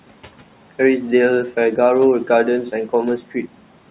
Kerrisdale Figaro Gardens and Commerce Street